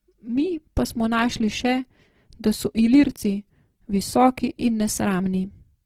Mi pa smo našli še, da so Ilirci, visoki in nesramni.